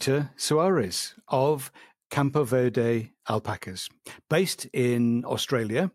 Rita Soares of Campo Verde Alpacas, based in Australia.